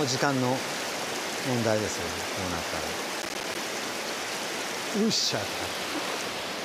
う時間の問題ですよねこうなったらうっしゃ